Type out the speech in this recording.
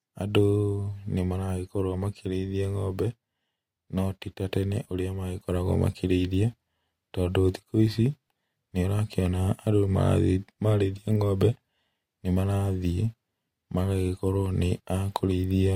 andũ nĩmaragĩkorwo makĩrĩithia ng'ombe no ti ta tene ũrĩa magĩkoragwo makĩrĩithia, tondũ thikũ ici nĩ ũrakĩona andũ mararĩithia ng'ombe, nĩ mararĩithia